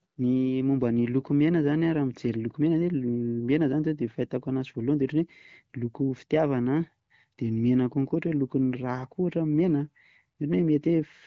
Ny momba ny loko mena zany a raha mijery loko mena de m- mena zany zao de ny fahitako anazy voalohany de ohatra ny hoe loko fitiavana, de ny mena konko ohatra hoe lokon'ny rà koa ohatra ny mena, ohatra ny hoe mety hoe f-